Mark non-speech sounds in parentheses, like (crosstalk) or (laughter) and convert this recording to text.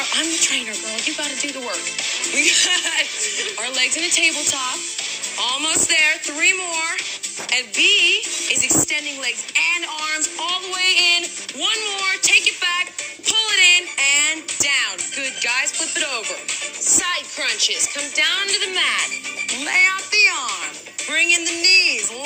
our, I'm the trainer, girl. You gotta do the work. We got (laughs) our legs in a tabletop. Almost there. Three more. And B is extending legs and arms all the way in. One more good, guys. Flip it over. Side crunches. Come down to the mat. Lay out the arm. Bring in the knees.